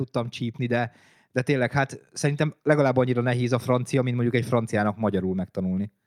tudtam csípni, de, de tényleg, hát szerintem legalább annyira nehéz a francia, mint mondjuk egy franciának magyarul megtanulni.